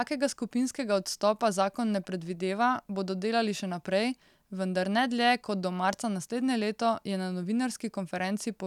takega skupinskega odstopa zakon ne predvideva, bodo delali še naprej, vendar ne dlje kot do marca naslednje leto, je na novinarski konferenci